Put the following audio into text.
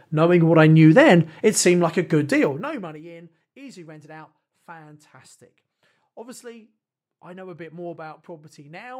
knowing what I knew then, it seemed like a good deal. No money in, easy rented out, fantastic. Obviously, I know a bit more about property now,